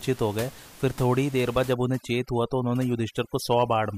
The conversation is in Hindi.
मूर्छित हो गए फिर थोड़ी ही देर बाद जब उन्हें चेत हुआ तो उन्होंने युधिष्ठर को सौ बाढ़